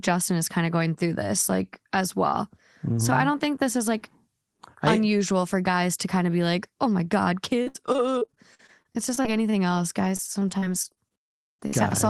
Justin is kind of going through this like as well. Mm-hmm. So I don't think this is like I, unusual for guys to kind of be like, "Oh my god, kids." Uh. It's just like anything else, guys. Sometimes they sa- self